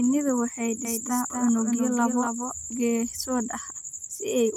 Shinnidu waxay dhistaa unugyo laba geesood ah si ay